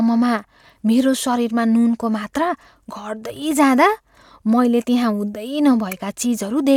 क्रममा मेरो शरीरमा नुनको मात्रा घट्दै जाँदा, मैले त्यहाँ हुँदै नभएका चिजहरू